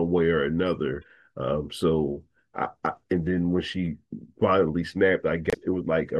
way or another. Um, so I, I and then when she finally snapped, I guess it was like a